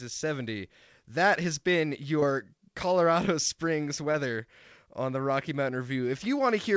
is 70. That has been your Colorado Springs weather on the Rocky Mountain Review. If you want to hear